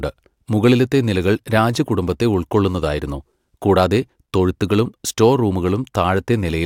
മുകളിലത്തെ നിലകൾ രാജകുടുംബത്തെ ഉൾക്കൊള്ളുന്നതായിരുന്നു, കൂടാതെ തൊഴുത്തുകളും സ്റ്റോർ റൂമുകളും താഴത്തെ നിലയിലാണ്.